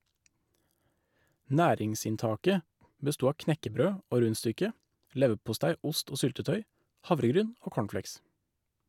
Næringsinntaket besto av knekkebrød og rundstykke, leverpostei, ost og syltetøy, havregryn og cornflakes.